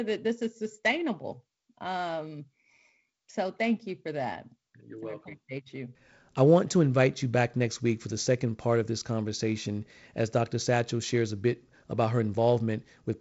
that this is sustainable. Um, so thank you for that. You're welcome. I appreciate you. I want to invite you back next week for the second part of this conversation as Dr. Satchel shares a bit about her involvement with